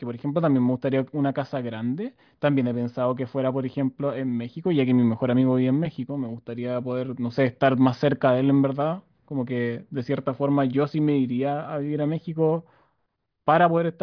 por ejemplo también me gustaría una casa grande. También he pensado que fuera, por ejemplo, en México, ya que mi mejor amigo vive en México, me gustaría poder, no sé, estar más cerca de él en verdad. Como que de cierta forma yo sí me iría a vivir a México para poder estar